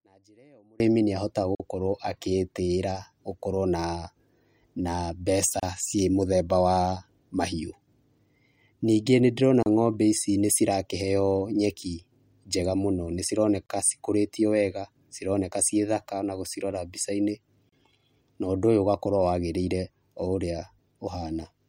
na njĩra ĩyo mũrĩmi nĩ ahotaga gũkorwo agĩtĩĩra gũkorwo na na mbeca, ciĩ mũthemba wa mahiũ, ningĩ nĩ ndĩrona ng'ombe ici nĩcirakĩheo nyeki, njega mũno nĩ cironeka cikũrĩtio wega, cironeka ciĩ thaka ona gũcirora mbica-inĩ na ũndũ ũyũ ũgagĩkorwo wagĩrĩire o ũrĩa ũhana.